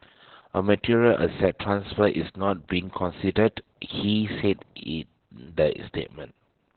A material asset transfer is not being considered he said in the is statement